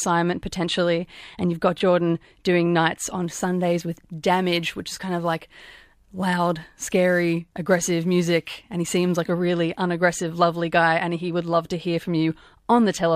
assignment potentially. And you've got Jordan doing nights on Sundays with Damage, which is kind of like loud, scary, aggressive music, and he seems like a really unaggressive, lovely guy, and he would love to hear from you on the